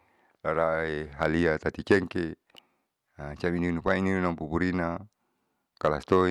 rarae halia tati cengkeh sium ninuampai ninuam pupurina galastoin